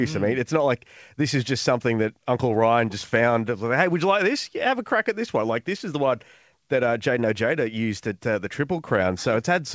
use. Mm. I mean, it's not like this is just something that Uncle Ryan just found. Like, hey, would you like this? Yeah, have a crack at this one. Like this is the one that uh, Jayden Ojeda used at uh, the Triple Crown. So it's had